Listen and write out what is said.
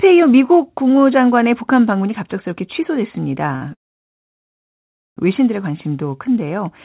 폼페이오 미국 국무장관의 북한 방문이 갑작스럽게 취소됐습니다. 외신들의 관심도 큰데요.